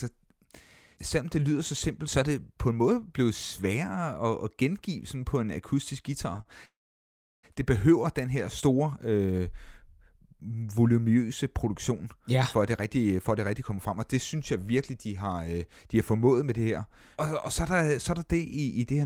selvom det lyder så simpelt, så er det på en måde blevet sværere at, at gengive sådan på en akustisk guitar. Det behøver den her store... Øh, voluminøse produktion, ja. for at det rigtig, for at det rigtig kommer frem, og det synes jeg virkelig, de har, øh, de har formået med det her. Og, og så, er der, så er der det i, i det her